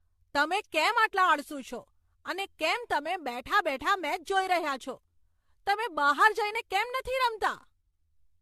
તમે કેમ આટલા આળસુ છો અને કેમ તમે બેઠા બેઠા મેચ જોઈ રહ્યા છો? તમે બહાર જઈને કેમ નથી રમતા?